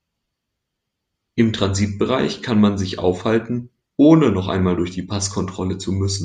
Im Transitbereich kann man sich aufhalten, ohne noch einmal durch die Passkontrolle zu müssen.